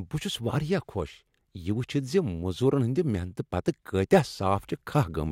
بہٕ چھس واریاہ خۄش یہ وٕچھتھ ز مزورن ہٕنٛد محنتہٕ پتہٕ کٲتیٛاہ صاف چھ کھہہ